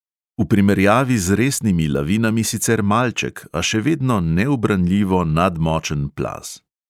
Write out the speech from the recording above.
V primerjavi z resnimi lavinami sicer malček, a še vedno neubranljivo nadmočen plaz.